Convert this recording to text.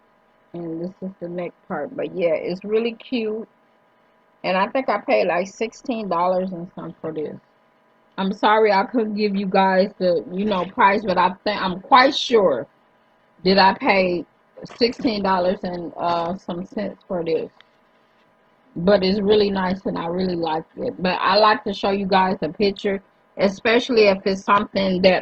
and this is the neck part but yeah it's really cute and I think I paid like $16 and some for this I'm sorry I couldn't give you guys the you know price but I think I'm quite sure Did I pay? sixteen dollars and uh, some cents for this but it's really nice and I really like it but I like to show you guys a picture especially if it's something that